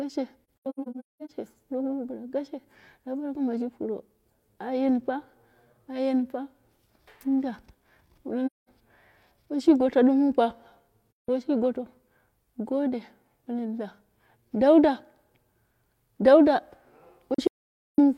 gashe, proguru bila gash la barka mi ji lu pro, ayeni pa a yeni pa aiya washi goto dim wu pa washi gotou, mu gode duuda, dauda, duuda washi gode dim'u